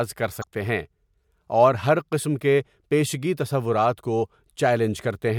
کر سکتے ہیں، اور ہر قسم کے پیشگی تصورات کو چیلنج کرتے